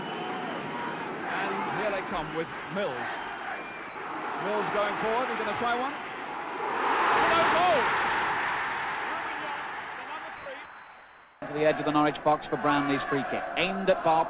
And here they come with Mills. Mills going forward. He's going to try one. To the edge of the Norwich box for Brownlie's free kick. Aimed at Barton,